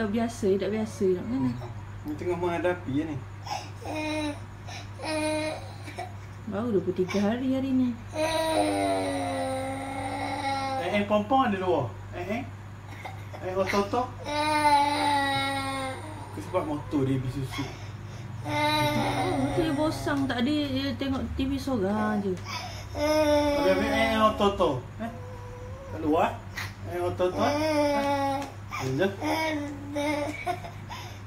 biasa tak biasa nak kan Ni tengah menghadapi ya, ni Baru 23 hari hari ni Eh eh pom ada luar Eh eh Eh hot toto Kesebab motor dia bisu susu Motor dia bosang tadi dia tengok TV sorang je Habis-habis eh, eh otot. toto Kaluwa? Ayaw, tonto? Ano?